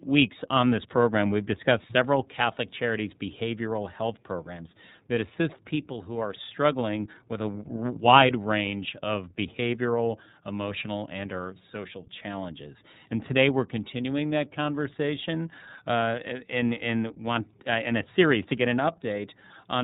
weeks on this program, we've discussed several Catholic Charities behavioral health programs that assist people who are struggling with a wide range of behavioral, emotional, and or social challenges. And today we're continuing that conversation uh, in in one uh, in a series to get an update on